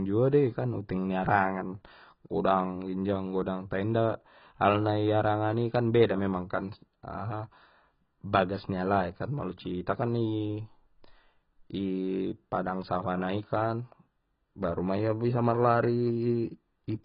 juo dei kan huting ni arangan godang ginjang godang ginjang tai inda alana i arangan i kan beda memang kan aha bagas ni alai kan molo cheetah bagas ni alai i padang savana i kan baru ma ia bisa marlari